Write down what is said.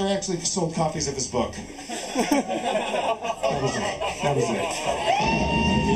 actually sold copies of his book. That was it. That was